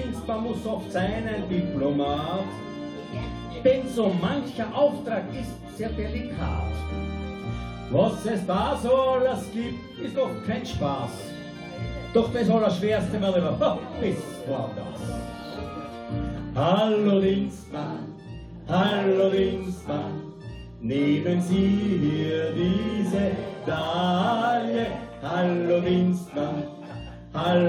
Dienstmann muss oft sein, ein Diplomat. Denn so mancher Auftrag ist sehr delikat. Was es da so alles gibt, ist oft kein Spaß. Doch das Allerschwerste, mein Lieber, ho, oh, ist woanders. Hallo Dienstmann, hallo Dienstmann, nehmen Sie hier diese Dalle. Hallo Dienstmann, hallo